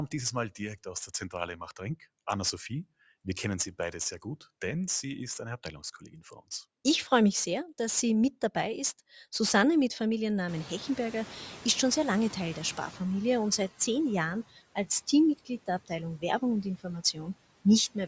kommt dieses Mal direkt aus der Zentrale Macht Rink, Anna-Sophie. Wir kennen sie beide sehr gut, denn sie ist eine Abteilungskollegin von uns. Ich freue mich sehr, dass sie mit dabei ist. Susanne mit Familiennamen Hechenberger ist schon sehr lange Teil der Sparfamilie und seit zehn Jahren als Teammitglied der Abteilung Werbung und Information nicht mehr